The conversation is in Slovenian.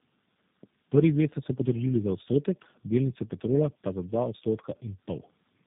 Prvi dve sta se podražili za odstotek, delnice Petrola pa za dva odstotka in pol.